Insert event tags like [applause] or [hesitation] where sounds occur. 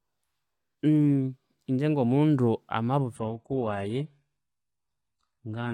[hesitation] Ingye ngo mundu, amabuthwa wukuwayi